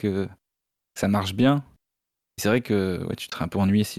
que ça marche bien. C'est vrai que ouais, tu serais un peu ennuyé s'il